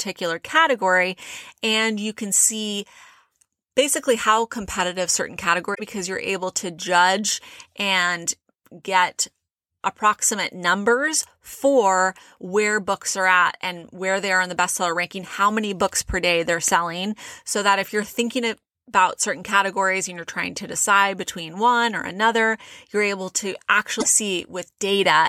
particular category, and you can see basically how competitive certain categories because you're able to judge and get approximate numbers for where books are at and where they are in the bestseller ranking, how many books per day they're selling, so that if you're thinking of about certain categories and you're trying to decide between one or another, you're able to actually see with data